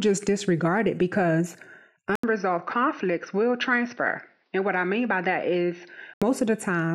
just disregard it because unresolved conflicts will transfer. And what I mean by that is most of the time,